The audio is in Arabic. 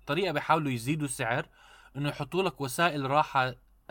طريقه بيحاولوا يزيدوا السعر انه يحطوا لك وسائل راحه